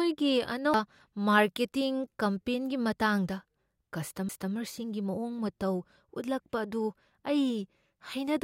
ꯑꯅꯧꯕ ꯃꯥꯔꯀꯦꯇꯤꯡ ꯀꯝꯄꯦꯟꯒꯤ ꯃꯇꯥꯡꯗ ꯀꯁ꯭ꯇꯃꯔꯁꯤꯡꯒꯤ ꯃꯑꯣꯡ ꯃꯇꯧ ꯎꯠꯂꯛꯄ ꯑꯗꯨ ꯑꯩ ꯍꯩꯅꯗꯕ